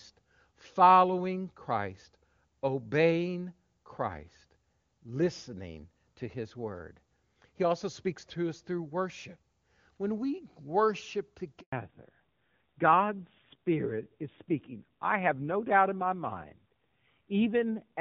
following Christ, obeying Christ, listening to His Word. He also speaks to us through worship. When we worship together, God's Spirit is speaking. I have no doubt in my mind, even